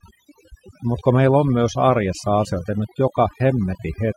– mutta kun meillä on myös arjessa asioita, emme nyt joka hemmeti